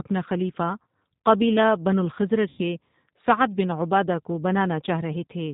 اپنا خلیفہ قبیلہ بنو الخزرج کے سعد بن عبادہ کو بنانا چاہ رہے تھے ۔